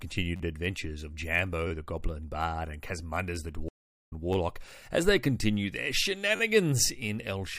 continued adventures of Jambo the Goblin Bard and Kazmanduz the Dwarven Warlock as they continue their shenanigans in El